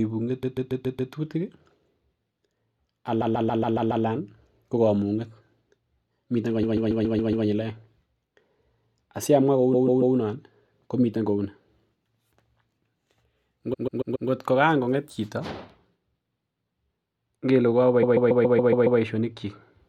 koibu ngetutik ih anan ko komung'et miten konyil oeng' asiamwaa kounon ih komiten kou ni ngotko kaan ko ng'et chito ngele kokoyobu boisionik kyik